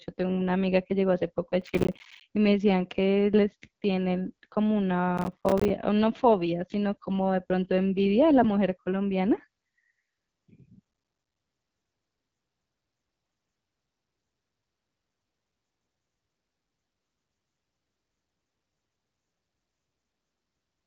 hecho tengo una amiga que llegó hace poco de Chile y me decían que les tienen como una fobia, o no fobia, sino como de pronto envidia a la mujer colombiana.